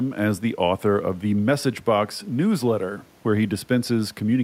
as the author of the Message Box newsletter, where he dispenses